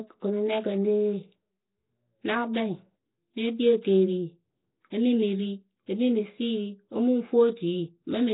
kɨnɨnɛkǝ nee yee náa kpɛŋ ne kpii ekeeri, e mɨ mɨ ri e mimi siiri nóo fuu otui mɨŋ mɨ